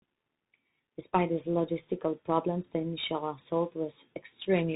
Despite these logistical problems, the initial assault was extremely